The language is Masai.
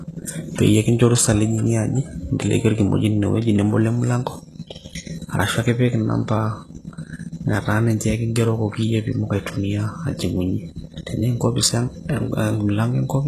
peyie kincho orusa lijing'ie aji, inteleki orkimojino inewueji nebolo emilanko, arashu ake ipik inamba netaa ninche kigerokoki yie pitum aitumia ajing'unye. Tenaa enkopis emilanko enkopis,